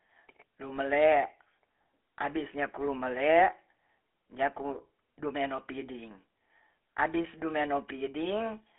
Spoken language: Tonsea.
rumele abisnyaku mele nyaku domino piding abis demeno piding abis dumeno piding